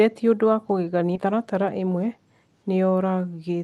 ti ũndũ wa kũgegania mĩtaratara ĩmwe nĩ yoragĩtwo.